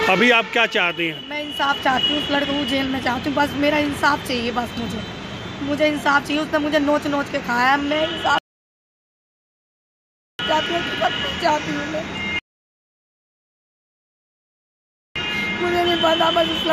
अभी आप क्या चाहती हैं मैं इंसाफ चाहती हूँ उस लड़के को जेल में चाहती हूँ बस मेरा इंसाफ चाहिए बस मुझे मुझे इंसाफ चाहिए उसने मुझे नोच नोच के खाया मैं इंसाफ चाहती हूँ सब कुछ चाहती हूँ मैं मुझे नहीं पता बस उस